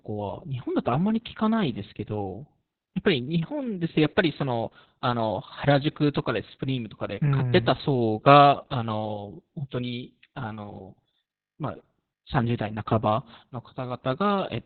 こは日本だとあんまり聞かないですけどやっぱり日本ですと、やっぱりその、あの、原宿とかでスプリームとかで買ってた層が、うん、あの、本当に、あの、まあ、30代半ばの方々が、えっ